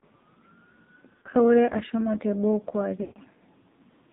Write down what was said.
Kaurie ashomo teboo kwuarie